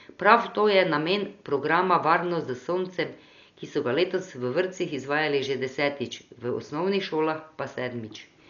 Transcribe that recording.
Prav to je namen programa Varno s soncem, ki so ga letos v vrtcih izvajali že desetič, v osnovnih šolah pa sedmič.